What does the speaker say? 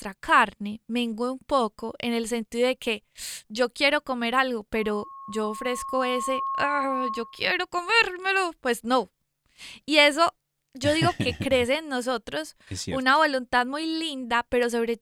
carne mengue un poco en el sentido de que yo quiero comer algo, pero yo ofrezco ese, ah, yo quiero comérmelo, pues no. Y eso yo digo que crece en nosotros una voluntad muy linda, pero sobre